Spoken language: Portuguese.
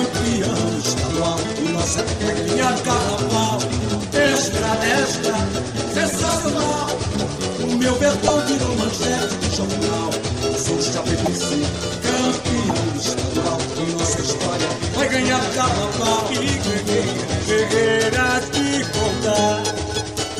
nossa é criar carnaval. Extra, extra, sensacional. O meu verdão virou manchete do é jornal. Sou chapecoense, campeão estadual. E nossa história vai ganhar carnaval. E guerreiras, guerreiras de cortar.